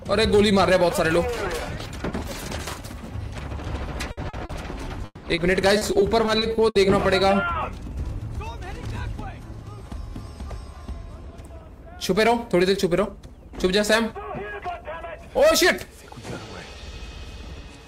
अरे गोली मार रहे हैं बहुत सारे लोग एक मिनट गाइस ऊपर वाले को देखना पड़ेगा छुपे रहो थोड़ी देर छुपे रहो छुप जा सैम ओ शिट